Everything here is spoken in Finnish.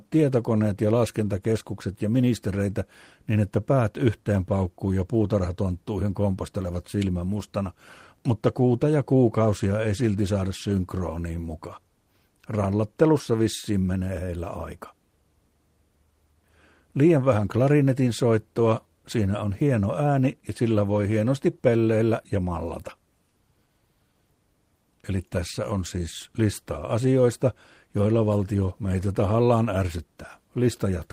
tietokoneet ja laskentakeskukset ja ministereitä, niin että päät yhteen paukkuu ja puutarhatonttuihin kompastelevat silmän mustana, mutta kuuta ja kuukausia ei silti saada synkrooniin mukaan. Rallattelussa vissiin menee heillä aika. Liian vähän klarinetin soittoa, siinä on hieno ääni ja sillä voi hienosti pelleillä ja mallata. Eli tässä on siis listaa asioista, joilla valtio meitä tahallaan ärsyttää. Lista